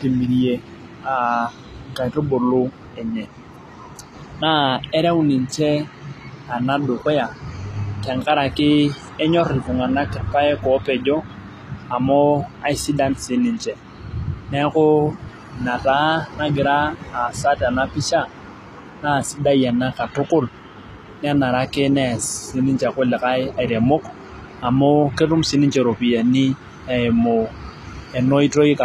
aatimirie, nkaitubulu enye. naa ereu ninche ena dukuya tenkaraki enyorr iltunganak irpaek oopejo. amu aisidan sii niche. neeku Ina taa nagira aasa tena pisha. naa sidai ena katukul. nenare ake nees sii ninche kuliakae airemok, amu ketum sii ninche iropiyiani eimu ena oitoii